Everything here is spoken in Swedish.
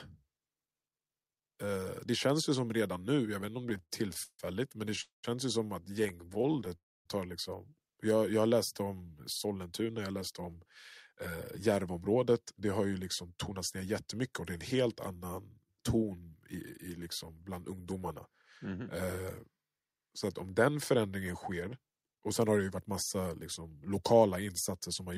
Uh, det känns ju som redan nu, jag vet inte om det är tillfälligt, men det känns ju som att gängvåldet har liksom... Jag, jag läst om Sollentuna, jag har läst om eh, Järvområdet. Det har ju liksom tonats ner jättemycket och det är en helt annan ton i, i liksom bland ungdomarna. Mm. Eh, så att om den förändringen sker, och sen har det ju varit massa liksom, lokala insatser som har